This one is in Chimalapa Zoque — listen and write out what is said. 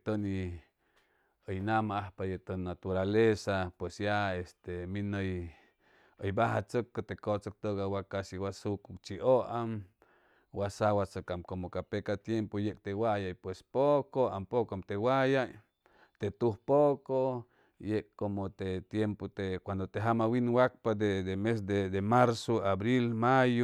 tʉni hʉy nama ajpa ye tʉn naturaleza pues ya este minʉ hʉy bajachʉcʉ te cʉchʉc tʉgay wat casi wa sucuc chiʉam wa sawa tzʉcaam como ca peca tiempu yeg te wayay pues pʉcʉam pʉcʉam te wayay te tuj poco yeg como te tiempu cuando te jama win wacpa de de mes de marzu abril mayu